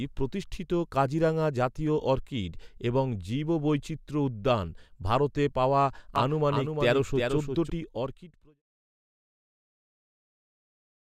প্রতিষ্ঠিত কাজিরাঙ্গা জাতীয় অর্কিড এবং জীববৈচিত্র্য উদ্যান ভারতে পাওয়া আনুমানিক তেরোশো চোদ্দ টি অর্কিড প্রজাতির মধ্যে পাঁচশোটিরও বেশি নিয়ে